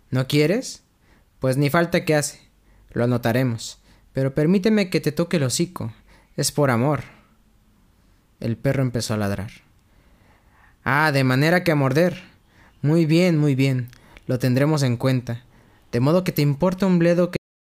¿No quieres? Pues ni falta que hace. Lo anotaremos. Pero permíteme que te toque el hocico. Es por amor. El perro empezó a ladrar. Ah, de manera que a morder. Muy bien, muy bien. Lo tendremos en cuenta de modo que te importa un bledo que